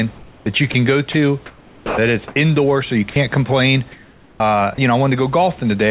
that you can go to, uh, that it's indoor, so you can't complain. Uh, you know, I wanted to go golfing today,